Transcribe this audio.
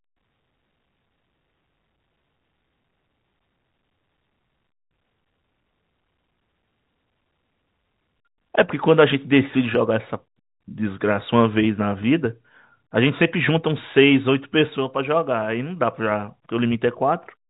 É porque quando a gente decide jogar essa desgraça uma vez na vida, a gente sempre junta uns 6 8 pessoas pra jogar. Aí não dá pra. Porque o limite é quatro